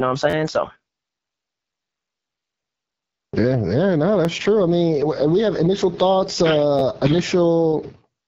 know what I'm saying? So. Yeah, yeah, no, that's true. I mean, we have initial thoughts, uh, initial